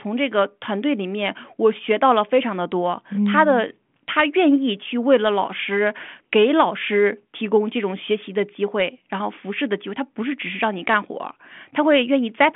从这个团队里面，我学到了非常的多。他的他愿意去为了老师给老师提供这种学习的机会，然后服侍的机会。他不是只是让你干活，他会愿意栽